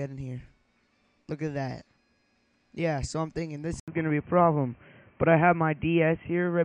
in here. Look at that. Yeah, so I'm thinking this is going to be a problem, but I have my DS here right